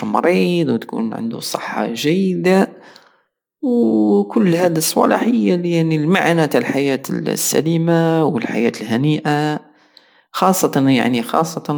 مريض وتكون عندو صحة جيدة وكل هاد الصوالح هي المعنى تع الحيات السليمة والحيات الهنيئة وخاصة- خاصة